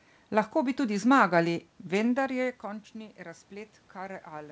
Lahko bi tudi zmagali, vendar je končni razplet kar realen.